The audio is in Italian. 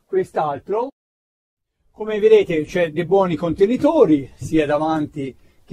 quest'altro. Come vedete c'è dei buoni contenitori sia davanti